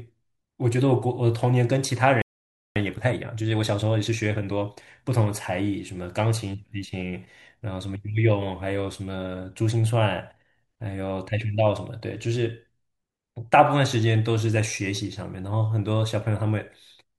我觉得我过我的童年跟其他人也不太一样，就是我小时候也是学很多不同的才艺，什么钢琴、小提琴，然后什么游泳，还有什么珠心算，还有跆拳道什么的对，就是大部分时间都是在学习上面。然后很多小朋友他们